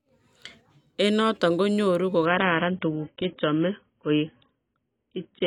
eng noto konyoru kogararan tuguk chechame koek iche